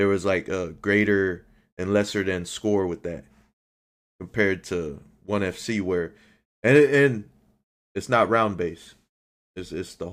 there was like a greater and lesser than score with that compared to one FC where, and and it's not round based, it's it's the